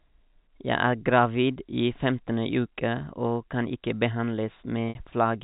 - Jeg er gravid i 15. uke og kan ikke behandles med flagyl.